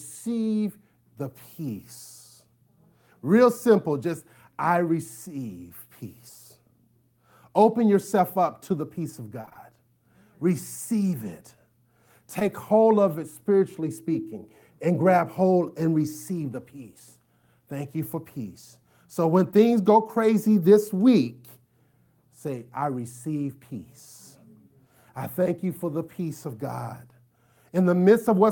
receive the peace. Real simple, just I receive peace. Open yourself up to the peace of God receive it. Take hold of it, spiritually speaking, and grab hold and receive the peace. Thank you for peace. So when things go crazy this week, say, I receive peace. I thank you for the peace of God. In the midst of what's